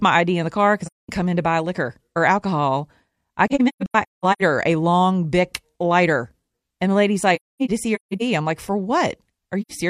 my ID in the car because come in to buy liquor or alcohol. I came in to buy a lighter, a long Bic lighter. And the lady's like, I need to see your ID. I'm like, for what? Are you serious?